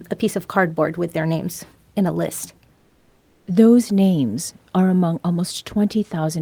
a piece of cardboard with their names in a list. Those names are among almost 20,000